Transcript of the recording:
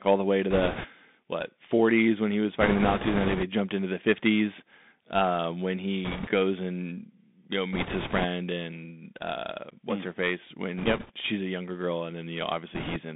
all the way to the what 40s when he was fighting the Nazis, and I think they jumped into the 50s um, when he goes and you know meets his friend and uh, what's mm. her face when yep. she's a younger girl, and then you know obviously he's in